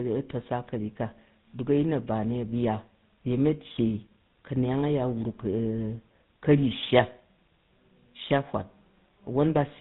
a̱tasa ka̱ryyi ka, duk a̱yin nu a̱ ba ni bu ya, uyemi tyei, ka̱neya a ya a̱ wruk ka̱ryyi shya shya fiwat, wwon ba si